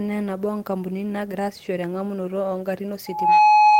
naa nabo oongampunini naagira aitasioyo engamunoto oogarin ositima.